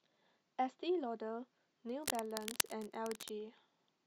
Estee Lauder New Balance and L G